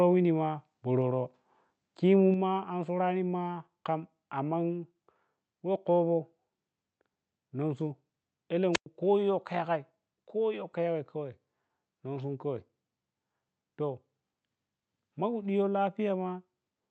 wunima bororo chinun ma an surani ma kam amman we kobou nunsum elen kui koyoka yagai koroka yagai kawn ninsun kawai to maku diyo lafiya kuma